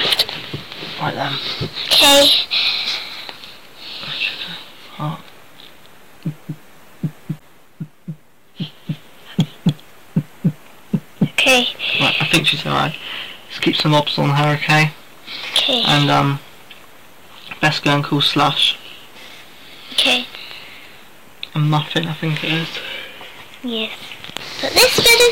Right then. Okay. okay. Right, I think she's alright. Let's keep some obs on her, okay? Okay. And, um, best go and call Slush. Okay. And Muffin, I think it is. Yes. Put this bed